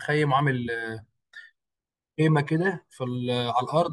مخيم عامل اه، خيمه كده في ال- على الارض